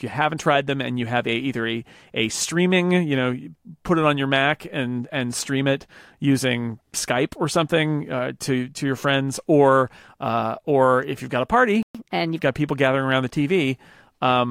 you haven't tried them, and you have a either a, a streaming, you know, put it on your Mac and and stream it using Skype or something uh, to to your friends, or uh, or if you've got a party and you've got people gathering around the TV, um,